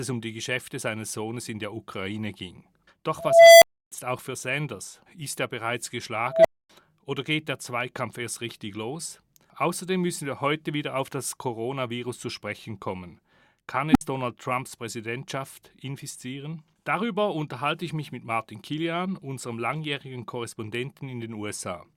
es um die Geschäfte seines Sohnes in der Ukraine ging. Doch jetzt auch für Sanders? Ist er bereits geschlagen oder geht der Zweikampf erst richtig los? Außerdem müssen wir heute wieder auf das Coronavirus zu sprechen kommen. Kann es Donald Trumps Präsidentschaft infizieren? Darüber unterhalte ich mich mit Martin Kilian, unserem langjährigen Korrespondenten in den USA.